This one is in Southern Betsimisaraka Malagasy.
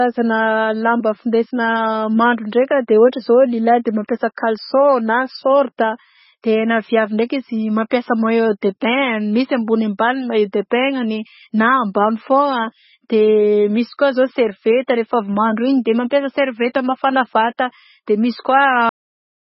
Karazana lamba findesina mandro ndraika de ôhatra zao lelah de mampiasa kalsôn na sôrta de na viavy ndraiky izy mampiasa maillot de bain misy ambony ambany ny maillot de bain-gny na ambany foagna de misy kôa zao servieta rehefa avy mandro igny de mampiasa servieta amafagna vata de misy kôa